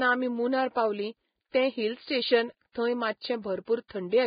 आमी मूनार पावलीं, तें हील स्टॅशन थंय मातशें भरपूर थंडी